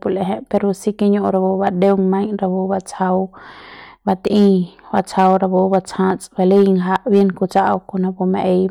l'eje pero si kiñu'u rapu badeung maiñ rapu batsjau batei batsjau rapu batsjats balei ngja bie kutsa'au kon napu maei